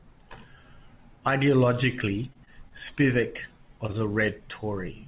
Ideologically, Spivak was a Red Tory.